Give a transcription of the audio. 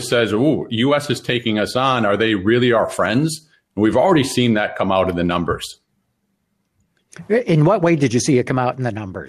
says, "Oh, U.S. is taking us on. Are they really our friends?" We've already seen that come out in the numbers. In what way did you see it come out in the numbers?